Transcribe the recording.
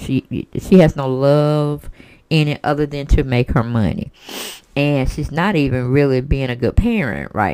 she she has no love in it other than to make her money and she's not even really being a good parent right